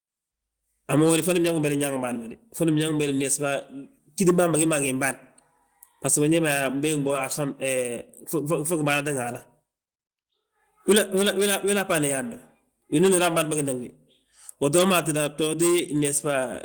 a mo we fondi, biñaŋ bân ma de, bondi biñaŋ nesba, ggítim bâan ma gí mo a giim bâan, baso be yaa beeg bo asan fo gibaratin Haala. Wilaa bâan yaande, winooni raa bâan bâgina ngi wi, uto mo hatíde a btooti, nesba,